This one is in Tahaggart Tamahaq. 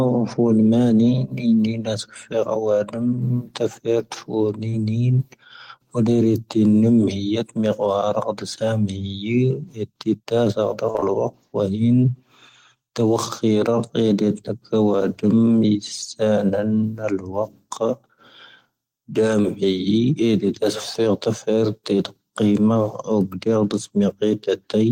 ⵙⴰⵏⴰⵡⴼⵓ ⵍⵎⴰⵏⵉ ⵏⵉⵏⵉ ⵏⴻⵙⵇⴼⵉⴰ ⴰⵡⴰⴷⵓⵎ, ⵜⴰⴼⵉⴰⵜ ⵙⵀⵡⵓⵏⵉⵏⵉ ⵏⵉⵏⵉ,. ⵓⵍⵉⵔⵉⵜ ⵏⵎⵀⵢⴻⵜ ⵎⴳⵡⴰⵔ ⴰⴷⵓⵙⴰⵎⵀⵉⵢⵉ ⵉⵜⵉ ⵜⴰⵣⴰ ⴷⴰ' ⵍⵡⴰⴽⵡⴰⵉⵏ,. ⵜⴰⵡⴰⴽⵀⵉ ⵔⴰⵇⵉⵍⵉⵜ ⵏⴽⴰⵡⴰⴷⵓⵎ ⵉⵙⴰⵏⴰⵏ ⵍⵡⴰⴽⵡⴰ,. ⴷⵀⴰⵎⵉⵢⵉ ⴻⴷⵉⵜ ⴰⵙⴼⵉⴰ ⵜⴰⴼⵉⵔ ⵜⵉⴷⵇⵉⵎⴰ oⴳⴷⵉⴰ ⴰⴷⵓⵙⵎⵢⴰ